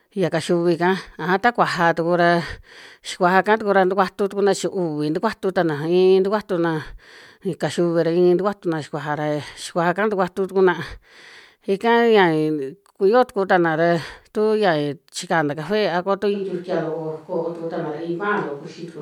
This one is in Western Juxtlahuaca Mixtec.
Ya kaxiuvi'ka aja ta kuaja tuku ra, xikuaja'ka ra tukuatu tukuna chi uvi tukuatu'tana, iin tukua'tuna kaxiuvi ra iin tukua'tuna xikuaja ra, xikuaja'ka tukuatu tukuna ika ya yuo tuku'tana ra, tu ya chikana café a ko tu iin tiutia loo ko'o tuku'tana ra, iin pan loo kuxi tukuna,